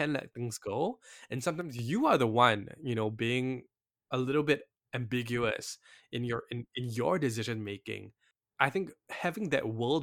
let things go and sometimes you are the one you know being a little bit ambiguous in your in, in your decision making i think having that worldview